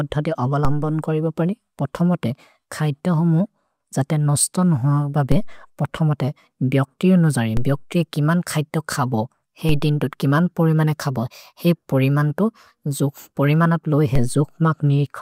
पद्धते अबलम्बन् करिब परि? पोथमते खैतो होमो जते नस्तन हबर् बबे, पोथमते ब्यक्तियो नजरिम्। भ्यक्तियो किमन् खैतो खबो? हेइ दिन्दुत् किमन् परिमने खबो? हेइ परिमन्तो, परिमनत् लोहे, हेइ जुक्मक् निरिखन्